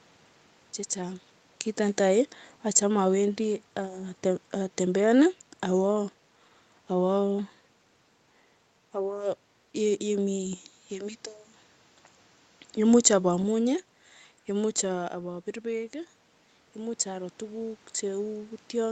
chechaang, kit netai, achame awendi a- atemb atembeani awa- awa- awa ye- ye yemii yemito imuch apamuuny, imuuch a- apa pir peek, imuch aro tukuk che uu